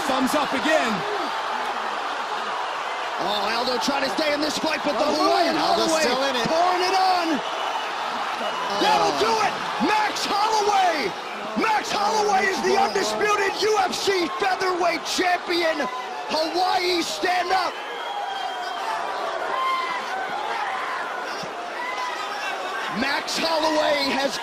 thumbs up again. Oh, Aldo trying to stay in this fight, but the oh, Hawaiian Holloway still in it. pouring it on. Oh. That'll do it. Max Holloway. Max Holloway is the undisputed UFC featherweight champion. Hawaii, stand up. Max Holloway has